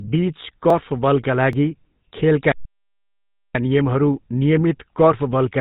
बिच कोर्फबलका लागि, खेलका नियमहरू नियमित कोर्फबलका